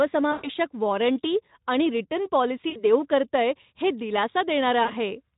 सर्वसमावेशक वॉरंटी आणि return policy देऊ करतय हे दिलासा देणारं आहे.